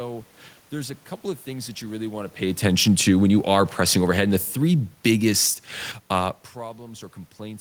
So there's a couple of things that you really want to pay attention to when you are pressing overhead. And the three biggest uh, problems or complaints